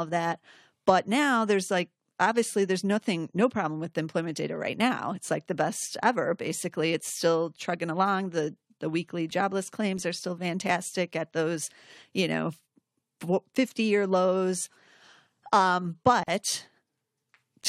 of that. But now there's like obviously there's nothing no problem with the employment data right now. It's like the best ever basically. It's still chugging along. The the weekly jobless claims are still fantastic at those, you know, 50 year lows. Um, but to